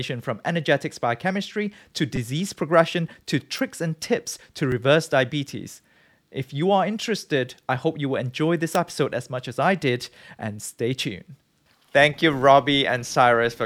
from energetics biochemistry to disease progression to tricks and tips to reverse diabetes. If you are interested, I hope you will enjoy this episode as much as I did, and stay tuned. Thank you, Robby and Cyrus, for